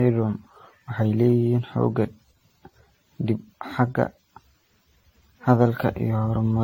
syndrome waxay leeyihiin xoogaa dhib ah xagga hadalka iyo